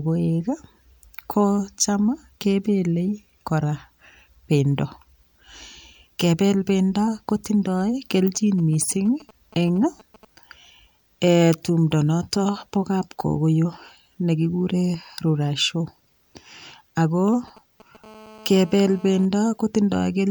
kokoek kocham kebelei kora bendo kebel bendo kotindoi kelchin mising eng tumdo noto bo kapkokoyo nekikuree rurashio Ako kebel bendo kotindoi